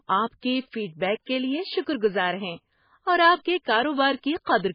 آپ کے feedback کے لیے شکر گزار ہیں اور آپ کے کاروبار کی قدر